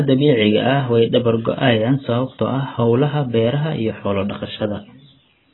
dabiiciga ah way dabar go'ayaan sababtoo ah howlaha beeraha iyo xoolo dhaqashada.